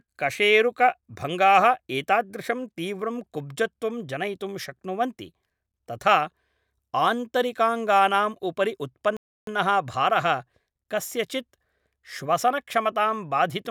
बहुविधकशेरुकभङ्गाः एतादृशं तीव्रं कुब्जत्वं जनयितुं शक्नुवन्ति तथा आन्तरिकाङ्गानाम् उपरि उत्पन्नः भारः कस्यचित् श्वसनक्षमतां बाधितुं